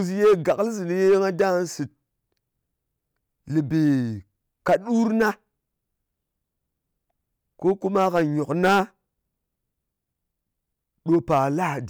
gàklɨs ne ye nga dà sɨ̀t lēbē ka ɗur na, ko kuma ka nyòk na ɗò pa ladi.